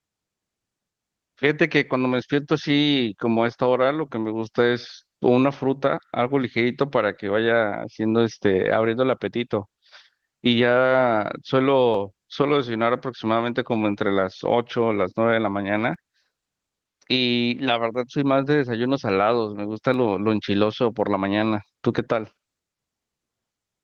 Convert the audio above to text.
Fíjate que cuando me despierto así como a esta hora, lo que me gusta es una fruta, algo ligerito para que vaya haciendo este, abriendo el apetito. y ya suelo, suelo desayunar aproximadamente como entre las 8 o las 9 de la mañana. Y la verdad soy más de desayunos salados, me gusta lo, lo enchiloso por la mañana. ¿Tú qué tal?